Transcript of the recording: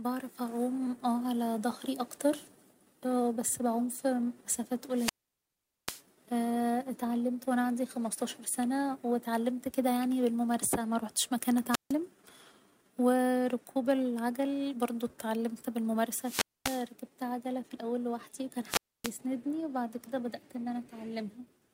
بعرف أعوم اه على ضهري اكتر بس بهون في مسافات اتعلمت وانا عندي خمستاشر سنة و اتعلمت كده يعني بالممارسة مروحتش مكان أتعلم و ركوب العجل برضه اتعلمت بالممارسة ركبت عجلة في الأول لوحدي و كان بيسندني و بعد كده بدأت أن أنا أتعلمها